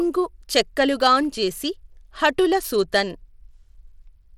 అలుఁగు చెక్కలుగాఁ జేసి హఠుల సూతఁ